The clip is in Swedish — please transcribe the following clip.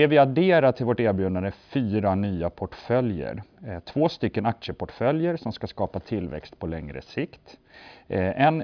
vi adderar till vårt erbjudande är fyra nya portföljer. Eh, två stycken aktieportföljer som ska skapa tillväxt på längre sikt. Eh, en